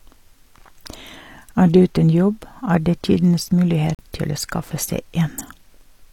Er du uten jobb, er det tidenes mulighet til å skaffe seg en.